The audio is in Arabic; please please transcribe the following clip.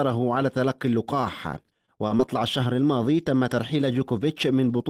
على تلقي اللقاح ومطلع الشهر الماضي تم ترحيل جوكوفيتش من بطولة